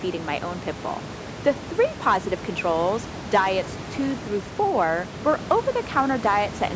feeding my own pit bull. The three positive controls, diets two through four, were over the counter diets that